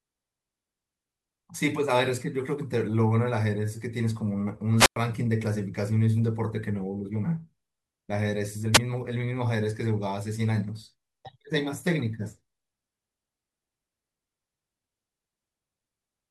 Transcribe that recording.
Sí, pues a ver, es que yo creo que te- lo bueno del ajedrez es que tienes como un, un ranking de clasificación y es un deporte que no evoluciona. El ajedrez es el mismo, el mismo ajedrez que se jugaba hace 100 años. Pues, Hay más técnicas.